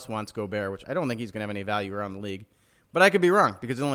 wants Gobert, which I don't think he's going to have any value around the league, but I could be wrong because it only